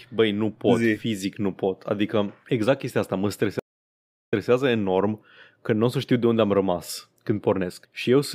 băi, nu pot, Zi. fizic nu pot. Adică exact chestia asta mă stresează enorm că nu o să știu de unde am rămas când pornesc. Și eu,